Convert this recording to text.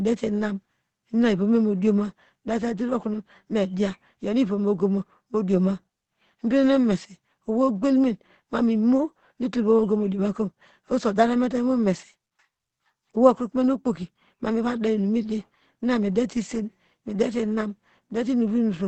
momesi owei okrokome okpoki mamiva demum medi mina midete isi midete inam midete muvro inuvro